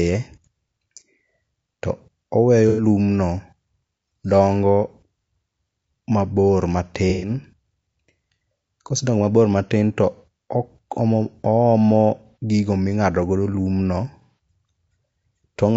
iye to oweyo lum no dongo mabor matin kosedongo mabor matin toomo gigo ming'ado godo lum no tong'ado